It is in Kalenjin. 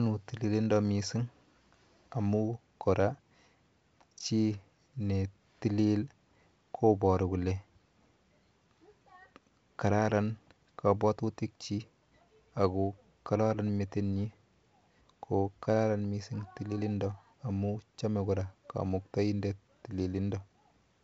komonut tililindo mising amu kora chi netilil koboru kole kararan kabwatutikchi ako kararan metinyi ko kararan mising tililindo amu chome kora kamuktaindet tililindo.